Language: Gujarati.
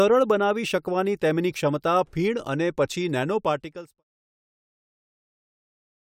સરળ બનાવી શકવાની તેમની ક્ષમતા ફીણ અને પછી નેનોપાર્ટિકલ્સ પરના તેમના કાર્યોમાં જોવા મળી હતી.